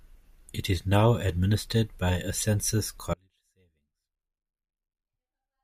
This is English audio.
It is now administered by Ascensus College